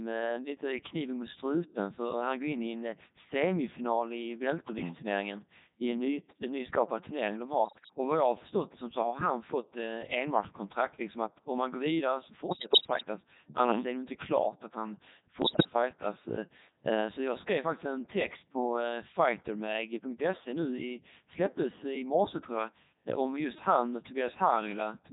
med lite kniven mot strupen för han går in i en semifinal i välterviktsturneringen mm. i en, ny, nyskapad turnering de har. Och vad jag har förstått det som så har han fått eh, enmatchkontrakt, liksom att om han går vidare så fortsätter han fightas. Annars mm. är det inte klart att han fortsätter fightas. Eh, eh, så jag skrev faktiskt en text på eh, fightermag.se nu i, släpptes i morse tror jag, Eh, om just han och Tobias Harila.